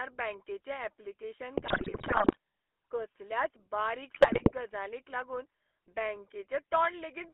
बँकेचे ऍप्लिकेशन घालीतसावन, कसल्याच बारीक सारीक गजालींक लागून बँकेचे तोंड लेगीत